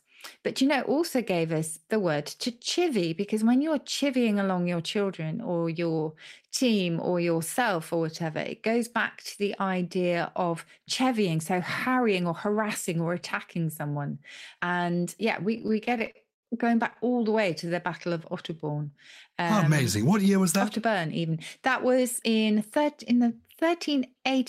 But you know, also gave us the word to chivy because when you're chivying along your children or your team or yourself or whatever, it goes back to the idea of chevying, so harrying or harassing or attacking someone. And yeah, we, we get it going back all the way to the Battle of Otterburn. Um, oh, amazing! What year was that? Otterburn, even that was in third in the 1380,